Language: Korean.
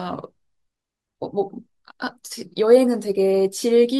어, 뭐, 아, 지- 여행은 되게